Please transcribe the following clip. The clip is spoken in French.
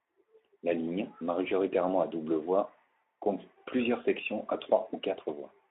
La ligne, majoritairement à double voie, compte plusieurs sections à trois ou quatre voies.